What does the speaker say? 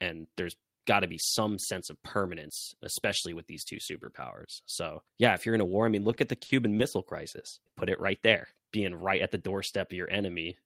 and there's got to be some sense of permanence, especially with these two superpowers. So, yeah, if you're in a war, I mean, look at the Cuban Missile Crisis. Put it right there, being right at the doorstep of your enemy.